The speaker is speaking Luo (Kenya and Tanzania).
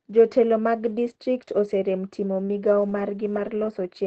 Jotelo madg distrikt oserem timo migao maer gi mar loso